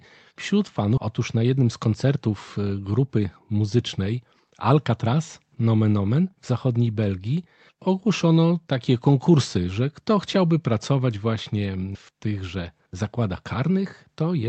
wśród fanów Otóż na jednym z koncertów y, grupy muzycznej Alcatraz nomen omen, w zachodniej Belgii ogłoszono takie konkursy, że kto chciałby pracować właśnie w tychże zakładach karnych, to